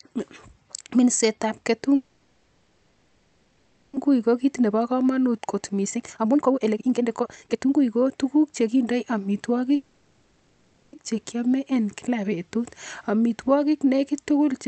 Minsetab kitunguik ko kiit nebo komonut kot mising' amun kou ole kingende ko ketunguik ko tukuk chekindoi omitwokik chekiome en kila betut omitwokik nekit tugul